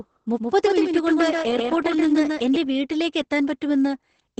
മുപ്പത് മിനിറ്റു കൊണ്ട് എയർപോർട്ടിൽ നിന്ന് എന്‍റെ വീട്ടിലേക്ക് എത്താൻ പറ്റുമെന്ന്